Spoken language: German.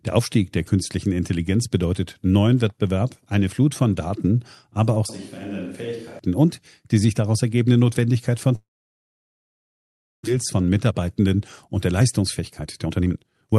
Der Aufstieg der künstlichen Intelligenz bedeutet neuen Wettbewerb, eine Flut von Daten, aber auch sich verändernde Fähigkeiten und die sich daraus ergebende Notwendigkeit von Skills von Mitarbeitenden und der Leistungsfähigkeit der Unternehmen.